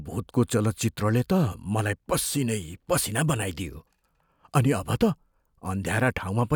भुतको चलचित्रले त मलाई पसिनै पसिना बनाईदियो अनि अब त अँध्यारा ठाउँमा